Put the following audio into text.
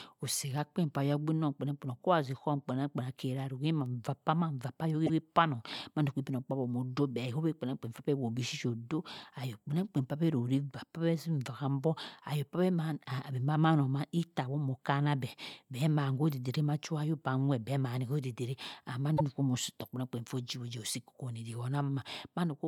osi ha kpen oya-gbin nongh kpenangkpen okoh wazi khon kpenangkpen akerah ahuri mhan vah kpaman vah kha yoho kpanong mhando igbimogkpaabi omoh doh beh ohowi kpenamkpen abeh woh meh bi shi oddohk ayo kpenamkpen abeh rori vah faa beh zini vah lam buck ayo aseh amanoman itta omoh canabeh beh mani codidiri macha ayo hanwhet beh mani hodidiri and mando omoh si otohk pkenamkpen koh jiwo jiwi osi ikonkon di onang man mhan do